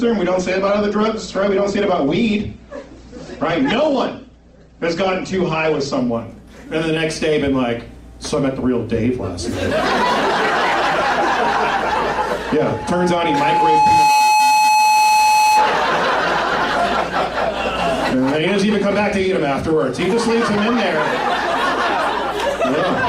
serum, we don't say it about other drugs, right? We don't say it about weed, right? No one has gotten too high with someone, and the next day been like, so I met the real Dave last night. Yeah, turns out he microwaves peanut butter sandwiches. and he doesn't even come back to eat them afterwards. He just leaves them in there. Yeah.